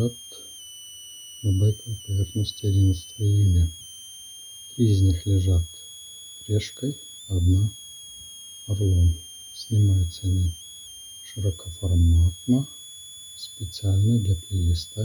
на байковой поверхности 11 июня. Три из них лежат решкой, одна орлом. Снимаются они широкоформатно, специально для плейлиста